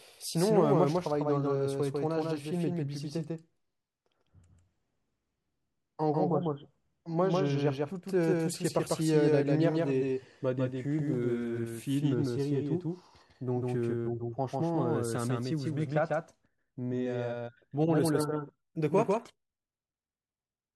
sinon euh, moi, je travaille dans le, sur les tournages de films et de publicités. En gros, moi, Moi, je gère tout, euh, tout ce qui est partie euh, la lumière des, bah, des pubs, euh, films, séries et tout. Donc, euh, donc franchement, euh, c'est un métier où je m'éclate. Mais euh, bon, le seul... De quoi?